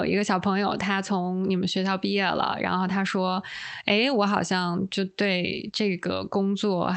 一个小朋友他从你们学校毕业了，然后他说，哎，我好像就对这个工作